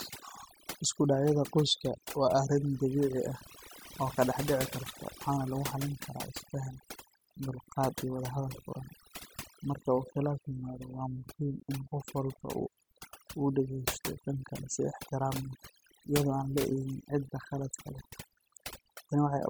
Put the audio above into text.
Isku dhacyada qoyska waa arrin dabiici ah oo ka dhex dhici karta qoyska, waxaana lagu xallin karaa isfaham, dulqaad iyo wadahadal furan. Marka uu khilaaf yimaado, waa muhiim in qof walba uu dhagaysto kan kale si ixtiraam leh, iyadoo aan la eegin cidda khaladka leh. Tani waxay